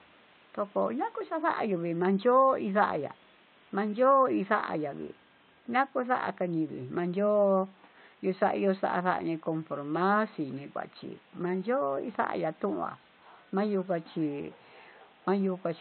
toko yokó xavayuu, vii manchó indaya'á manyo'ó indaya viinakuda kayivii mayo'o ixandió xandaya compromaxi ningua'í chí manyo'o ichaya xhu'a mayuu kachí, kuayu kaxhpi